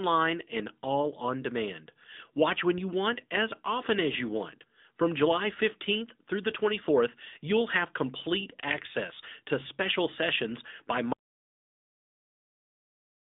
online and all on demand. Watch when you want, as often as you want. From July 15th through the 24th, you'll have complete access to special sessions by Michael